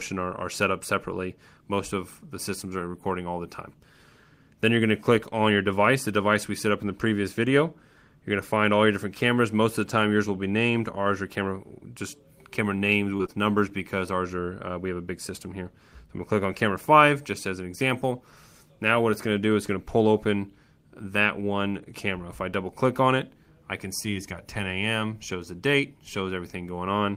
motion are, are set up separately. Most of the systems are recording all the time. Then you're going to click on your device, the device we set up in the previous video. You're going to find all your different cameras. Most of the time, yours will be named. Ours are camera just camera names with numbers because ours are uh, we have a big system here. So I'm going to click on camera 5 just as an example. Now what it's going to do is going to pull open that one camera. If I double click on it, I can see it's got 10 a.m., shows the date, shows everything going on.